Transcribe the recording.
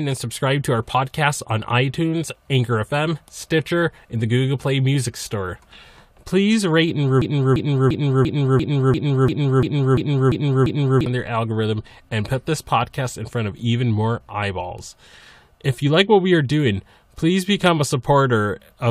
and subscribe to our podcast on iTunes, Anchor FM, Stitcher, and the Google Play Music Store. Please rate and in their algorithm and put this podcast in front of even more eyeballs. If you like what we are doing, please become a supporter of